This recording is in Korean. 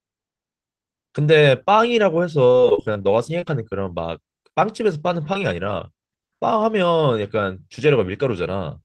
근데 빵이라고 해서 그냥 너가 생각하는 그런 막 빵집에서 파는 빵이 아니라 빵 하면 약간 주재료가 밀가루잖아.